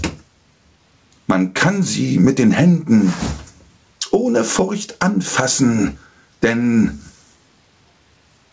Man kann sie mit den Händen ohne Furcht anfassen, denn